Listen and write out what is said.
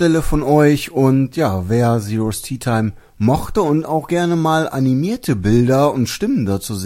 Stelle von euch und ja, wer Zero's Tea Time mochte und auch gerne mal animierte Bilder und Stimmen dazu